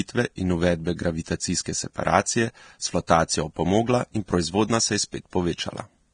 in uvedbe gravitacijske separacije s flotacijo opomogla in proizvodnja se je spet povečala.